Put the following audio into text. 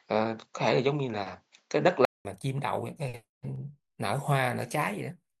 ờ, có thể là giống như là cái đất lành mà chim đậu ấy, cái nở hoa nở trái vậy đó